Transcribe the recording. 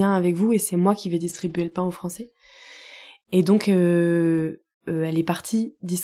avec vous et c'est moi qui vais distribuer le pain aux Français. Et donc euh, euh, elle est partie